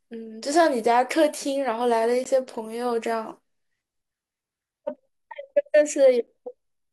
嗯，就像你家客厅，然后来了一些朋友这样。认识的